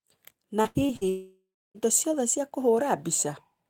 Na hih, indo ciothe cia kũhũra mbica?